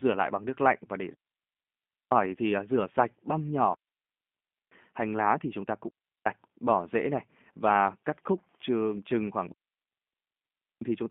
rửa lại bằng nước lạnh và để Tỏi thì à, rửa sạch, băm nhỏ, Hành lá thì chúng ta cũng sạch, bỏ rễ này và cắt khúc chừng chừng khoảng thì chúng